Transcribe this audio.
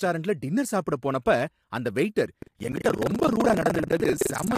ரெஸ்டாரண்ட்ல டின்னர் சாப்புடபோனப்ப அந்த வெயிட்டர் எங்ககிட்ட ரொம்ப ரூடா நடந்துகிட்டது செம